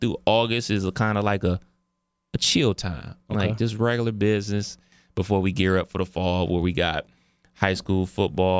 through August is kind of like a a chill time, okay. like just regular business before we gear up for the fall where we got high school football